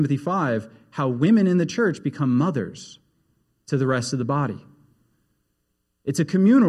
Timothy 5 how women in the church become mothers to the rest of the body. It's a communal